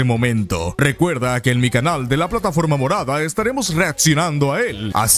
momento. Recuerda que en mi canal de la plataforma morada estaremos reaccionando a él, así